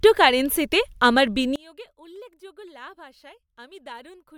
ক্রিপ্টোকারেন্সিতে আমার বিনিয়োগে উল্লেখযোগ্য লাভ আসায় আমি দারুণ